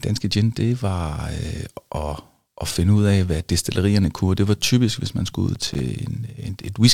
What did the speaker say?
danske gin, det var øh, at, at finde ud af, hvad destillerierne kunne. Det var typisk, hvis man skulle ud til en, en, et